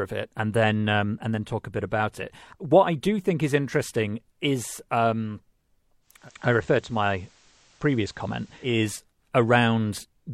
of it and then um, and then talk a bit about it. What I do think is interesting is um, I refer to my previous comment is around